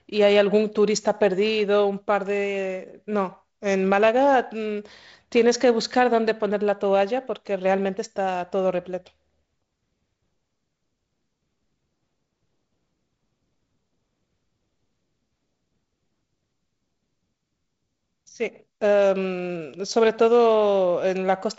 y hay algún turista perdido, un par de... No, en Málaga mm, tienes que buscar dónde poner la toalla porque realmente está todo repleto. Sí, em, sobre todo en la Costa